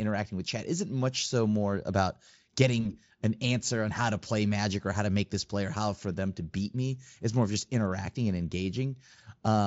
interacting with chat isn't much so more about getting an answer on how to play magic or how to make this play or how for them to beat me. It's more of just interacting and engaging. Uh,